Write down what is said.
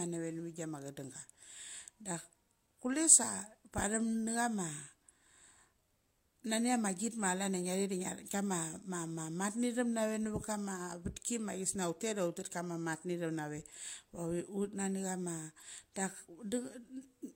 nave namet giema chadanga kule sa pa chem na chama nangnia ma git ma chalan chia ngia thet de ngiat kama matngichem nave namat kama vetki ma chisniei utetda uthet kama matnechan nave ut nani chama da ut nani chama da